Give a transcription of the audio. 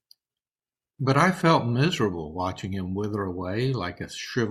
But I felt miserable watching him wither away like a shriveled